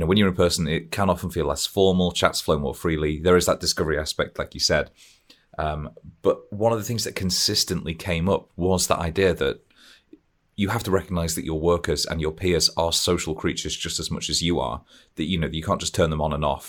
know when you're in person, it can often feel less formal. Chats flow more freely. There is that discovery aspect, like you said. Um, but one of the things that consistently came up was the idea that you have to recognize that your workers and your peers are social creatures just as much as you are. That you know you can't just turn them on and off